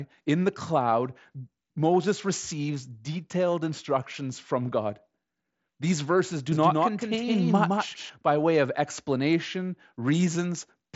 in the cloud, Moses receives detailed instructions from God. These verses do not contain much by way of explanation, reasons,